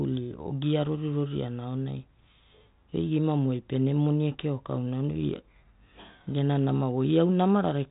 maguli ogia roriroriana aonai oi gimamuai pene Moni ekeokauna aonai gena nama wa oi au namara rekea